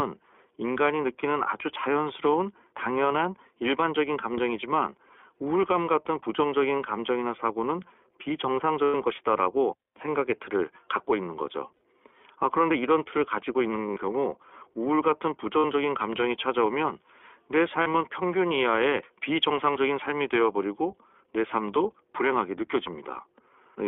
인간이 느끼는 아주 자연스러운 당연한 일반적인 감정이지만 우울감 같은 부정적인 감정이나 사고는 비정상적인 것이다라고 생각의 틀을 갖고 있는 거죠. 아, 그런데 이런 틀을 가지고 있는 경우 우울 같은 부정적인 감정이 찾아오면 내 삶은 평균 이하의 비정상적인 삶이 되어버리고 내 삶도 불행하게 느껴집니다.